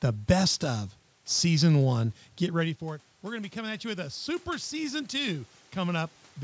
the best of season one. Get ready for it. We're going to be coming at you with a super season two coming up